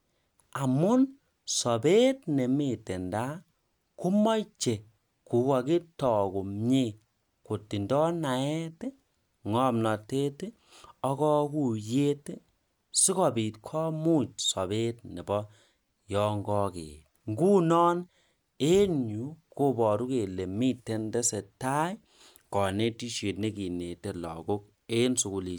amun sobet nemiten tai komoche ko kikotoo komie kotindo naet, ngomnotet ak kokoyet sikopit komuch sobet nebo yon kokeyet, ngunon en yuu koboru kele miten tesetai konetishet nekineten lokok en sukulishek